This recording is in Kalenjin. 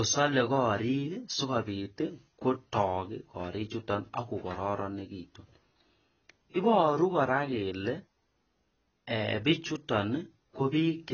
kosole koriik sigobiit iih kotok koriik chuton ak kogororegitun, iboru kora kele bichuton iih ko biik